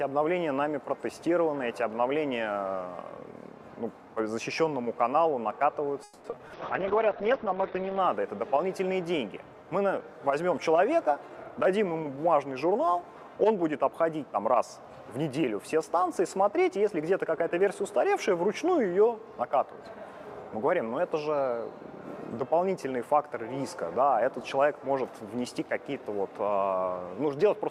обновления нами протестированы, эти обновления по защищенному каналу накатываются. Они говорят, нет, нам это не надо, это дополнительные деньги. Мы возьмем человека, дадим ему бумажный журнал, он будет обходить там раз в неделю все станции, смотреть, и если где-то какая-то версия устаревшая, вручную ее накатывать. Мы говорим, ну это же дополнительный фактор риска, да, этот человек может внести какие-то вот, э, ну, сделать просто